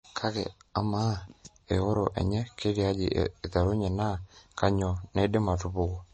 Kake ama, eoro enye ketiaji iterunyie na kanyio naidim atupuku?